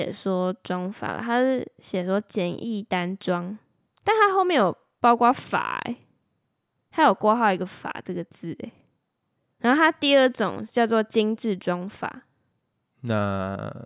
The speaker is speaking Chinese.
说装法，他是写说简易单装，但他后面有包括法诶，他有括号一个法这个字诶，然后他第二种叫做精致装法。那